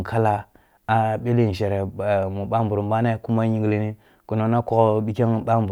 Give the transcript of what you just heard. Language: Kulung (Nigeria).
kala a bele nȝhere ba eh mu bamburum ɓani akuma yinglini ki ona kough ɓamburum